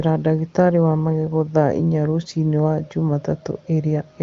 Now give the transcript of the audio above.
ndagĩtarĩ wa magego thaa inya rũcinĩ wa Jumatatu ĩrĩa